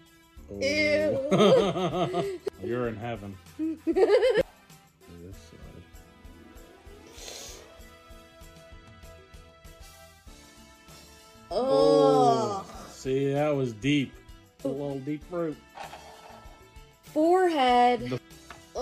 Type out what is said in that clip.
Oh. Ew. You're in heaven. this side. Oh. See, that was deep. A little deep fruit. Forehead.